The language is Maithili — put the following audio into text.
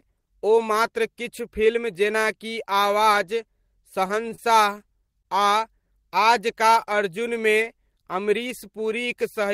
ओ मात्र किछु फिल्म जेनाकि आवाज, शहंशाह आ आज का अर्जुनमे अमरीश पुरीक